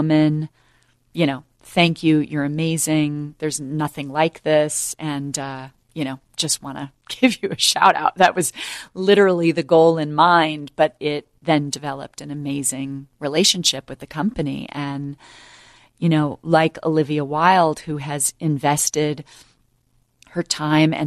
woman, you know, thank you, you're amazing, there's nothing like this, and uh, you know, just want to give you a shout out. That was literally the goal in mind, but it then developed an amazing relationship with the company. And, you know, like Olivia Wilde, who has invested her time and